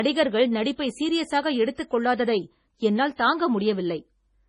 நடிகர்கள் நடிப்பை சீரியஸாக எடுத்துக் கொள்ளாததை என்னால் தாங்க முடியவில்லை.